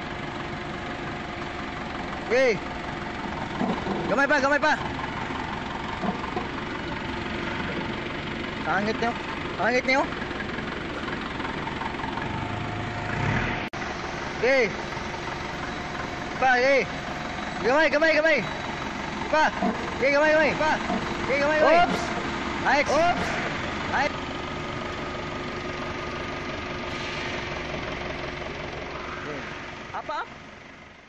ye gamay pa gamay pa Angit nyo. Angit nyo. Hey. Pa, hey. Gamay, gamay, gamay. Pa. Hey, gamay, gamay. Oops. Alex. Okay. Apa? Apa?